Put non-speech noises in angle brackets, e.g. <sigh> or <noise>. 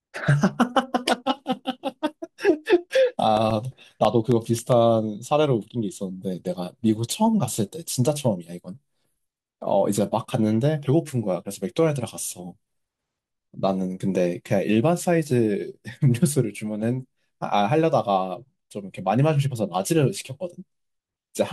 아, 나도 그거 비슷한 사례로 웃긴 게 있었는데, 내가 미국 처음 갔을 때, 진짜 처음이야, 이건. 어, 이제 막 갔는데 배고픈 거야. 그래서 맥도날드를 갔어. 나는 근데 그냥 일반 사이즈 <laughs> 음료수를 주문은, 아, 하려다가 좀 이렇게 많이 마시고 싶어서 라지를 시켰거든. 이제